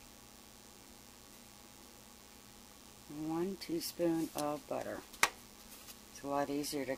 One teaspoon of butter. It's a lot easier to